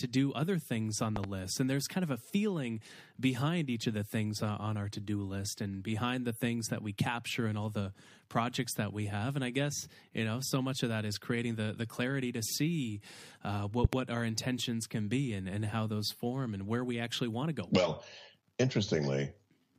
to do other things on the list and there's kind of a feeling behind each of the things uh, on our to-do list and behind the things that we capture and all the projects that we have and i guess you know so much of that is creating the the clarity to see uh, what what our intentions can be and and how those form and where we actually want to go well interestingly